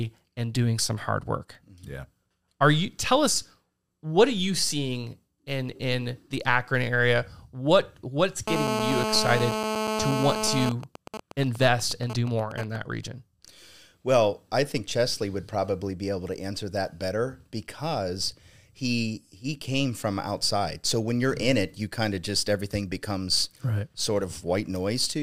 and doing some hard work. Yeah. Are you tell us what are you seeing in in the Akron area? What what's getting you excited to want to invest and do more in that region? Well, I think Chestly would probably be able to answer that better because he he came from outside. So when you're in it, you kind of just everything becomes right. sort of white noise to